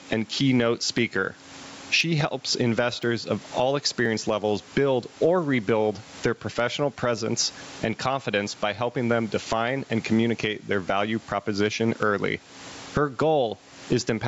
and keynote speaker. She helps investors of all experience levels build or rebuild their professional presence and confidence by helping them define and communicate their value proposition early. Her goal is to